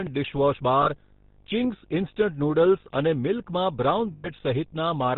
dishwash bar ,Ching's instant noodles અને મિલ્કમાં brown bread સહિતના